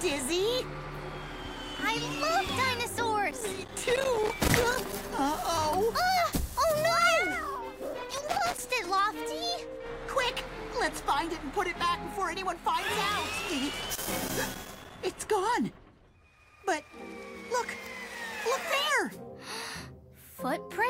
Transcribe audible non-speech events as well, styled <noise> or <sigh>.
Dizzy. I love dinosaurs. Me too. <gasps> Uh-oh. Uh, oh, no! You lost it, Lofty. Quick, let's find it and put it back before anyone finds out. <gasps> it's gone. But look,